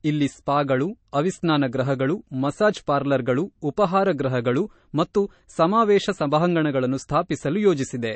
ಇಲ್ಲಿ ಸ್ಪಾಗಳು, ಆವಿಸ್ನಾನ ಗೃಹಗಳು, ಮಸಾಜ್ ಪಾರ್ಲರ್‌ಗಳು, ಉಪಹಾರ ಗೃಹಗಳು ಮತ್ತು ಸಮಾವೇಶ ಸಭಾಂಗಣಗಳನ್ನು ಸ್ಥಾಪಿಸಲು ಯೋಜಿಸಿದೆ.